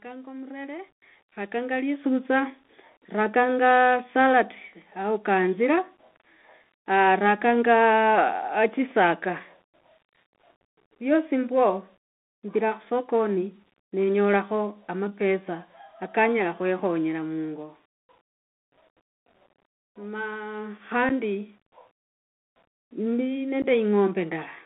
rakanga omurere, rakanga lisutsa, rakanga sarati au kanzila, haa rakaanga chisaka, vyosi mbwo mbira kusokoni, nenyolakho amapesa kanyala khwikhonyera mungo. Ma khandi ndi nende ing’ombe ndasla,